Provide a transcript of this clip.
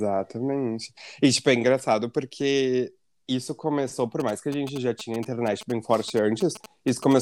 Exatamente. E, tipo, é engraçado porque isso começou, por mais que a gente já tinha internet bem forte antes, isso começou